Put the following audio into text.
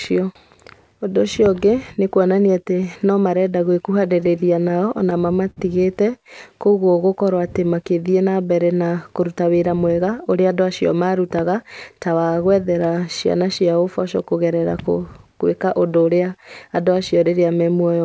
ũcio. Ũndũ ũcio ũngĩ, nĩ kũonania atĩ nomarenda gũkuhanĩrĩria nao, ona mamatigĩte, koguo gũkorwo atĩ magĩthiĩ nambere kũruta wĩra mwega ũrĩa andũ acio marutaga, ta wagwethera ciana ciao ũboco, kũgerera gũĩka ũndũ ũrĩa andũ acio rĩrĩa me muoyo